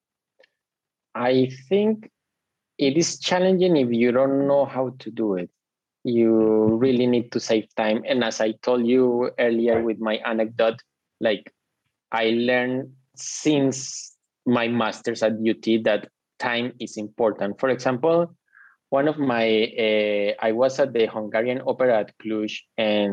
I think it is challenging if you don't know how to do it you really need to save time and as i told you earlier with my anecdote like I learned since my master's at UT that time is important. For example, one of my, uh, I was at the Hungarian Opera at Cluj, and